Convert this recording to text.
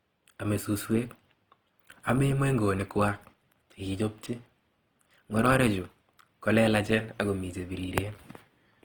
omee suswek ameen moing'onikwak chekikichopchi, ng'ororechu komii chelelachen ak komii chebiriren.